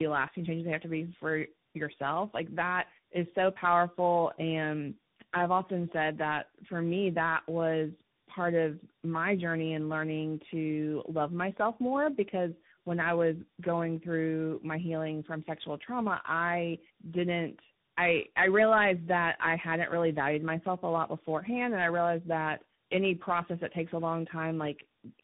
lasting changes they have to be for yourself. Like that is so powerful. And I've often said that for me, that was part of my journey in learning to love myself more because when I was going through my healing from sexual trauma, I didn't I I realized that I hadn't really valued myself a lot beforehand and I realized that any process that takes a long time like